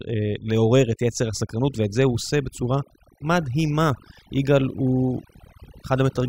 אה, לעורר את יצר הסקרנות, ואת זה הוא עושה בצורה מדהימה. יגאל הוא אחד